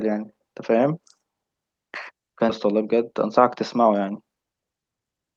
يعني انت فاهم اسطى والله بجد انصحك تسمعه يعني